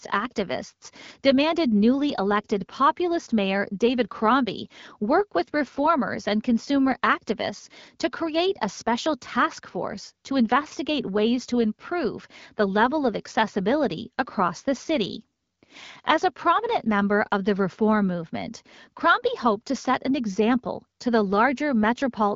activists demanded newly elected populist mayor David Crombie work with reformers and consumer activists to create a special task force to investigate ways to improve the level of accessibility across the city. As a prominent member of the reform movement, Crombie hoped to set an example to the larger metropolitan